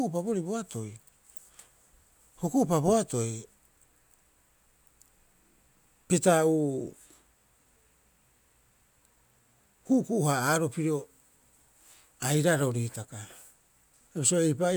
huku'upa boorii boatoi, huku'upa boatoi pita u uu, ku'uku'u- haa'aaro pirio airarori hitaka bisio eipa'oo